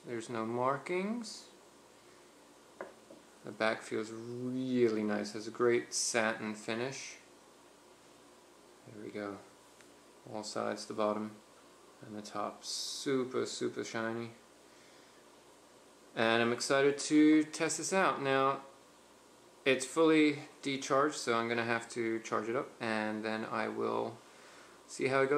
There's no markings. The back feels really nice. Has a great satin finish. There we go. All sides, the bottom and the top. Super, super shiny. And I'm excited to test this out. Now, it's fully decharged, so I'm going to have to charge it up, and then I will see how it